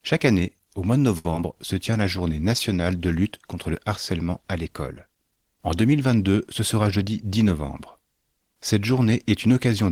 Chaque année, au mois de novembre, se tient la journée nationale de lutte contre le harcèlement à l'école. En 2022, ce sera jeudi 10 novembre. Cette journée est une occasion